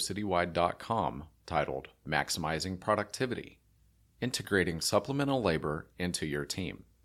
gocitywide.com titled Maximizing Productivity Integrating Supplemental Labor into Your Team.